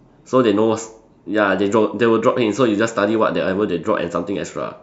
so they knows what's ya they drop they will drop hints so you just study whatever they drop and something extra